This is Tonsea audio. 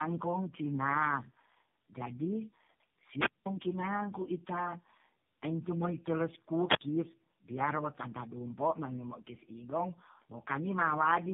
kangkong cina jadi sio'mong kinangku ita engtu moi teles kukis biatr tanta dumpo mangembo kis igong wi kami maladi